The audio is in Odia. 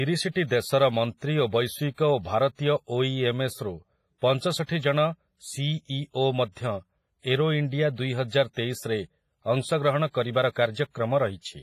ତିରିଶିଟି ଦେଶର ମନ୍ତ୍ରୀ ଓ ବୈଶ୍ୱିକ ଓ ଭାରତୀୟ ଓଇଏମ୍ଏସ୍ରୁ ପଞ୍ଚଷଠି ଜଣ ସିଇଓ ମଧ୍ୟ ଏରୋଇଣ୍ଡିଆ ଦୁଇହଜାରତେଇଶରେ ଅଂଶଗ୍ରହଣ କରିବାର କାର୍ଯ୍ୟକ୍ରମ ରହିଛି ।